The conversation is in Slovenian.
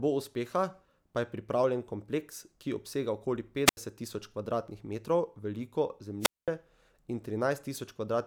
bo uspeha, pa je pripravljen kompleks, ki obsega okoli petdeset tisoč kvadratnih metrov veliko zemljišče in trinajst tisoč kvadratnih